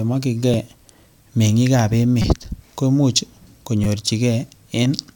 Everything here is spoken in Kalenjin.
mokiygee mengikik ab emet koimuch konyorchigee